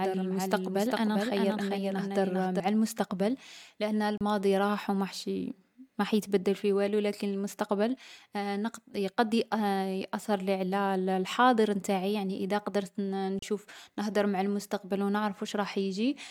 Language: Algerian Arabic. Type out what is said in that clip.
مع المستقبل، أنا نخيّر أنني نهدر مع المستقبل، لأن الماضي راح و ماحش يـ ، ماح يتبدل فيه والو. لكن المستقبل نقـ يقد يأ يأثرلي على الـ الحاضر نتاعي. يعني، إذا قدرت نـ نشوف نهدر مع المستقبل و نعرف واش راح يجي،